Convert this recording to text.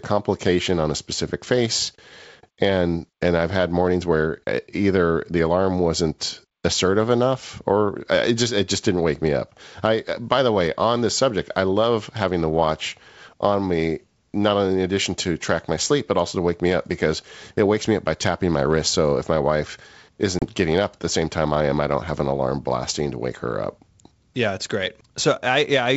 complication on a specific face. And, and I've had mornings where eh, either the alarm wasn't assertive enough or eh, it just, it just didn't wake me up. I, by the way, on this subject, I love having the watch on me, not only in addition to track my sleep, but also to wake me up because it wakes me up by tapping my wrist. So if my wife isn't getting up at the same time I am, I don't have an alarm blasting to wake her up. Yeah, it's great. So I yeah I